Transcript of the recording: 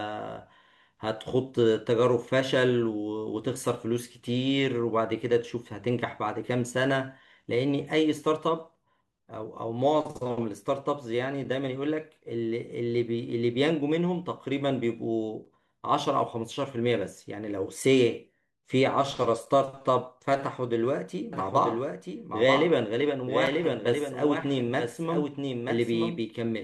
هتخوض تجارب فشل و- وتخسر فلوس كتير وبعد كده تشوف هتنجح بعد كام سنة لان اي ستارت اب او او معظم الستارت ابس يعني دايما يقول لك اللي اللي بي اللي بينجو منهم تقريبا بيبقوا 10 او 15% بس يعني لو سي في 10 ستارت اب فتحوا دلوقتي مع بعض غالبا غالبا واحد بس او اتنين ماكسيمم اللي بي بيكملوا